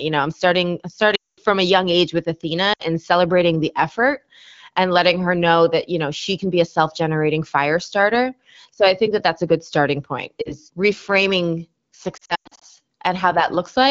You know, I'm starting starting from a young age with Athena and celebrating the effort and letting her know that you know she can be a self-generating fire starter. So I think that that's a good starting point is reframing success and how that looks